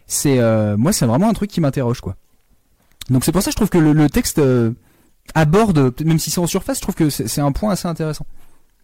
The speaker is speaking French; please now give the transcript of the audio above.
C'est euh, moi, c'est vraiment un truc qui m'interroge quoi. Donc c'est pour ça que je trouve que le, texte euh, aborde, même si c'est en surface, je trouve que c'est un point assez intéressant